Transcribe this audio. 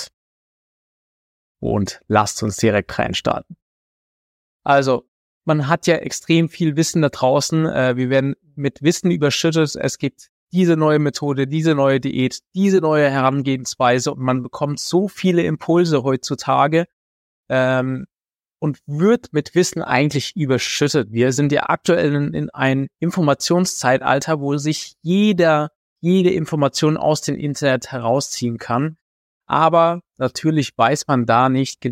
Und lasst uns direkt reinstarten. Also, man hat ja extrem viel Wissen da draußen. Äh, wir werden mit Wissen überschüttet. Es gibt diese neue Methode, diese neue Diät, diese neue Herangehensweise und man bekommt so viele Impulse heutzutage ähm, und wird mit Wissen eigentlich überschüttet. Wir sind ja aktuell in, in einem Informationszeitalter, wo sich jeder jede Information aus dem Internet herausziehen kann. Aber natürlich weiß man da nicht